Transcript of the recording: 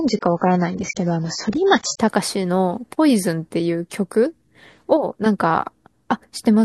知かわからないんですけど、あの、反町隆史のポイズンっていう曲を、なんか、あ、知ってま